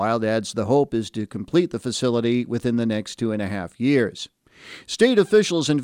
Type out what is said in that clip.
Wild adds the hope is to complete the facility within the next two and a half years. State officials